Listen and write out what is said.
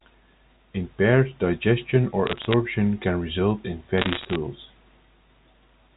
Impaired digestion or absorption can result in fatty stools.